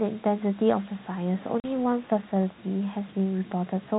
the intensity of the fires only one fatality has been reported so